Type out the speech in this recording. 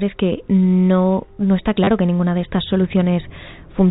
es que no, no está claro que ninguna de estas soluciones funcione,